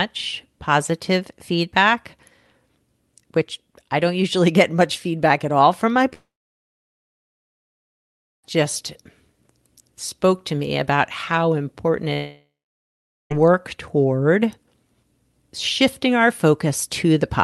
much positive feedback, which I don't usually get much feedback at all from my just spoke to me about how important it work toward shifting our focus to the